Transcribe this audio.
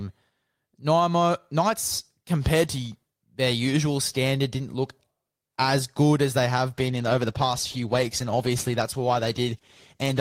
Nimo, Knights, compared to their usual standard, didn't look as good as they have been in over the past few weeks, and obviously that's why they did end